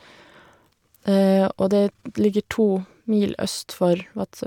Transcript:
Og det er ligger to mil øst for Vadsø.